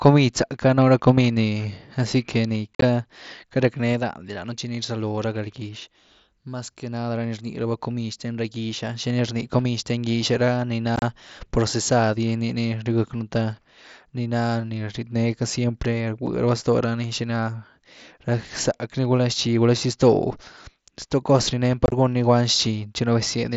comid zack’ah nú ra comid ni a sí que ni queity racknee dandy lanú, tchi nii rzaloo ra galgyx, mas que nada ra ni rnii raba comi xten ra gýx ah, tchi ni rnii comid xten gýx ra ni naa procesad gy nii ni gywgëcky un te ni naa ni rietnee siempre rgwy raba stoo ra ni xina rack zack ni, gula ¿xi?, xi stoh, stoh cos rieneen par gúnni guand xi, tchi nú vez sied ni